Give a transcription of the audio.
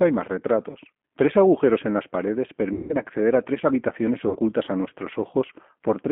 y más retratos. Tres agujeros en las paredes permiten acceder a tres habitaciones ocultas a nuestros ojos por